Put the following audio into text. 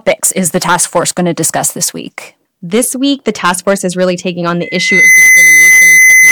topics is the task force going to discuss this week? This week, the task force is really taking on the issue of discrimination in technology